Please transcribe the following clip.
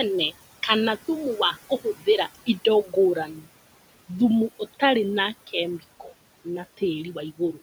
tene kana thumu wa kũhũthĩra indo ngũrani, thumu ũtarĩ na kĩmĩko na tĩri wa igũrũ